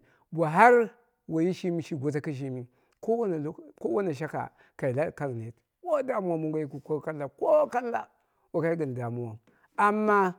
bo har woiyi shimi shi goto kɨshimi, kowane shaka kai la kangnet woi damuwa mongo yiki ko kallau ko kalla wokai gɨn damuwau amma